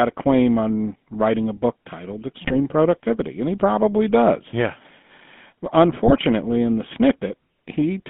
a claim on writing a book titled Extreme Productivity, and he probably does. Yeah. Unfortunately, in the snippet, he